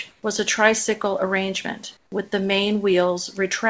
was a tricycle arrangement, with the main wheels retracting